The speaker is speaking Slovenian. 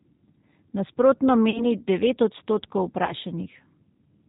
Nasprotno meni devet odstotkov vprašanih.